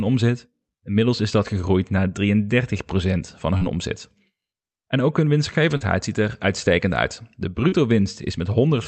omzet. Inmiddels is dat gegroeid naar 33% van hun omzet. En ook hun winstgevendheid ziet er uitstekend uit. De bruto winst is met